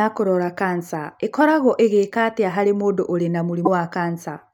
kũrora kansa ĩkoragwo ĩgika arĩa harĩ mũndũ irĩ na mũrĩmũ wa kansa?